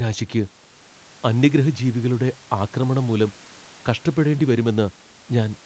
മനുഷ്യരാശിക്ക് അന്യഗ്രഹജീവികളുടെ ആക്രമണം മൂലം കഷ്ടപ്പെടേണ്ടിവരുമെന്ന് ഞാൻ